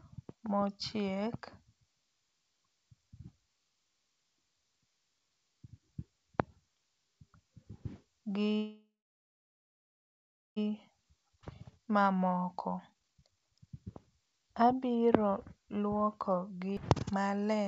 mochiek, gi mamoko. Abiro lwoko gi maler